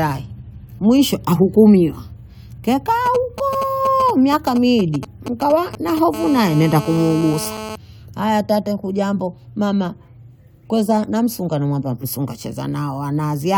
ndayi, mwisho kahukumiwa. keka hukooo miaka miwidi nkawa nahofu naye, nenda kumuuguza, haya tata hujambo, mama koza namsunga, namwamba msunga cheza nao wanazia